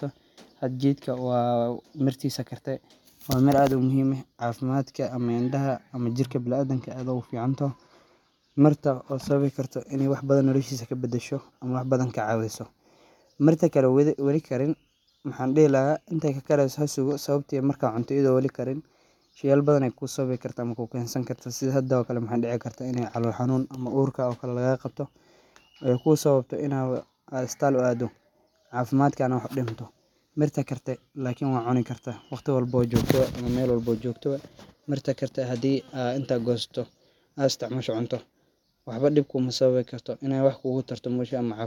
oo mirtisa karte wa meel aad uu muhiim eh cafimadka ama indaha ama jirka biniadanka oo sawabi karto in badan nolashisa kabadasho oo kacawiso mida kale oo wali karin waxan dihi laha hasugo inte kakari sawabto ah waxyalo badan ayey kusawabi karta oodib kukensani karta oo hado kale calol xanuun ayey kusawabi karta marka aad iistal uu ado oo cafimadka wax udinto mirta karte wad cuni karta marwlbo iyo meel walbo ad jogto mirta karte hadi ad inta gosato sd cunto waxbo dib kumasawabi karto in ey wax kugutarto ama